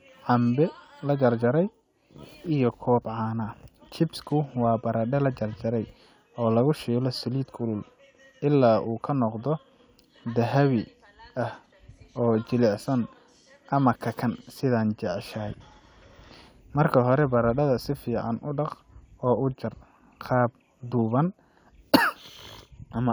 lajarjaray, iyo koob caana ah, chips wa barada lajarjaray, oo lagushilay saliit kulul, ila u kanogdo, dahaawi ah jilicsan, ama kakan, sidhan jeceshaxay, marka xore baradadha sifican udaq oo ujar qaab duuwan, ama